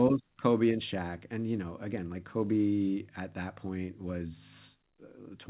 both Kobe and Shaq, and you know, again, like Kobe at that point was uh,